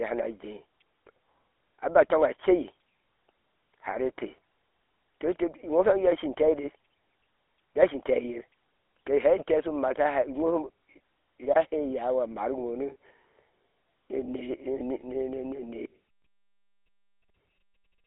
shana ajei aba tɔŋa cei ha re ente to ente bik iŋo wheŋ iye a shi inte ti iye ashi inte yir ke he inte shu mata ha iŋo hu iye hei iyaa iŋo a mar iŋo neni ne ninini niye